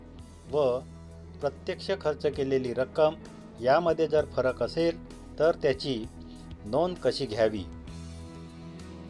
व प्रत्यक्ष खर्च केलेली रक्कम यामध्ये जर फरक असेल तर त्याची नोंद कशी घ्यावी